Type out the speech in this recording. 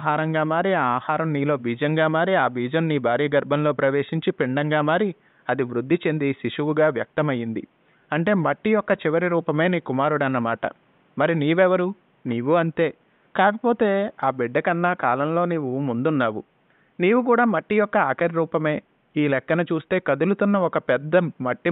ఆహారంగా మారి ఆ ఆహారం నీలో బీజంగా మారి ఆ బీజం నీ భార్య గర్భంలో ప్రవేశించి పిండంగా మారి అది వృద్ధి చెంది శిశువుగా వ్యక్తమయ్యింది అంటే మట్టి యొక్క చివరి రూపమే నీ కుమారుడు అన్నమాట మరి నీవెవరు నీవు అంతే కాకపోతే ఆ బిడ్డ కన్నా కాలంలో నీవు ముందున్నావు నీవు కూడా మట్టి యొక్క ఆఖరి రూపమే ఈ లెక్కన చూస్తే కదులుతున్న ఒక పెద్ద మట్టి